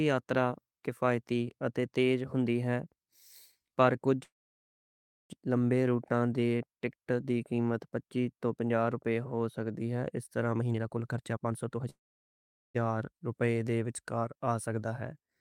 سیوا کفایتی اتے تیز ہُندی ہے، پر کجھ لمبے روٹاں دی ٹکٹ دی قیمت پنج سو روپے ہو سکدی ہے۔ اس طرح مہینے دا کُل خرچا روپے دے وچکار آ سکدا ہے۔